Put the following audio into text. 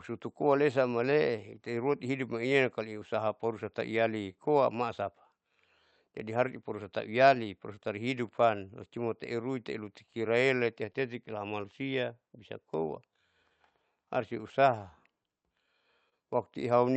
osutukoa lesa amaleu irua tihidup inanam kalo usaha tiporsa tauiali koa maasapa, jadi harus iporsa tahu iali terus taluhidupaam cumateiruite tilateti sulamalusia bisa koa harusi usaha waktu